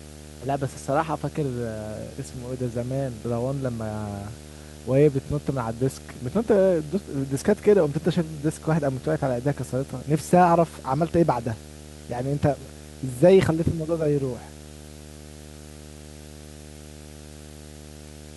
لا بس الصراحة فاكر آه، اسمه ايه ده زمان روان لما وهي بتنط من على الديسك بتنط دوس- الديسكات كده قمت انت شلت الديسك واحد قامت وقعت على ايديها كسرتها نفسي اعرف عملت ايه بعدها يعني انت ازاي خليت الموضوع ده يروح